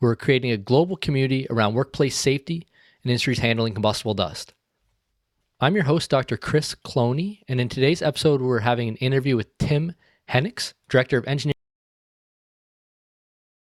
We're creating a global community around workplace safety and industries handling combustible dust. I'm your host, Dr. Chris Cloney, and in today's episode, we're having an interview with Tim Hennix, Director of Engineering